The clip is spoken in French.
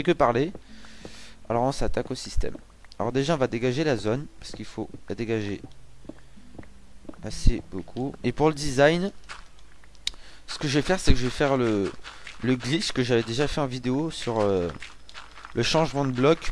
que parler. Alors on s'attaque au système. Alors déjà on va dégager la zone parce qu'il faut la dégager assez beaucoup. Et pour le design, ce que je vais faire c'est que je vais faire le, le glitch que j'avais déjà fait en vidéo sur euh, le changement de bloc